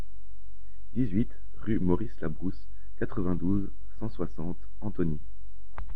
dix-huit rue Maurice Labrousse, quatre-vingt-douze, cent soixante, Antony